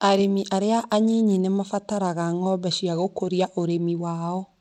Arĩmi arĩa anyinyi nĩ mabataraga ngombo cia gũkũria ũrĩmi wao